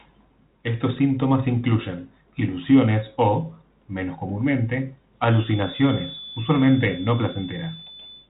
Estos síntomas incluyen ilusiones o, menos comúnmente, alucinaciones, usualmente no placenteras.